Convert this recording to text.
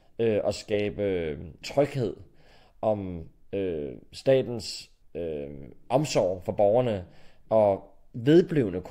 øh, at skabe øh, tryghed om øh, statens øh, omsorg for borgerne, og vedblivende